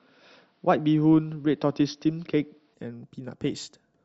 White Bee Hoon Red Tortoise Steamed Cake and Peanut Paste